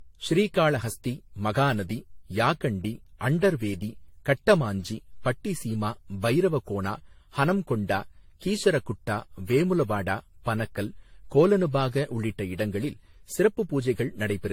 ஸ்ரீகாளஹஸ்தி, மகாநதி, யாகண்டி, அண்டர்வேதி, கட்டமாஞ்சி, பட்டிசீமா, பைரவகோனா, ஹனம்கொண்டா, கீசரகுட்டா, வேமுலவாடா, பனகல், கோலனுபாக உள்ளிட்ட இடங்களில் சிறப்பு பூஜைகள்